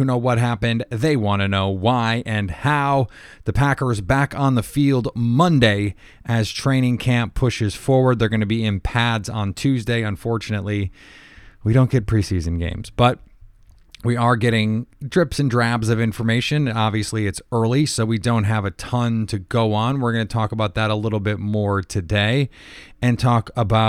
know what happened. They want to know why and how. The Packers back on the field Monday as training camp pushes forward. They're going to be in pads on Tuesday, unfortunately. We don't get preseason games, but we are getting drips and drabs of information. Obviously, it's early, so we don't have a ton to go on. We're going to talk about that a little bit more today and talk about